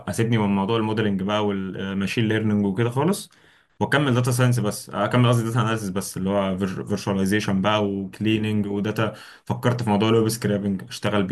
اسيبني من موضوع الموديلنج بقى والماشين ليرنينج وكده خالص واكمل داتا ساينس بس آه، اكمل قصدي داتا اناليسيس بس اللي هو فيرشواليزيشن بقى وكليننج وداتا فكرت في موضوع الويب سكرابنج اشتغل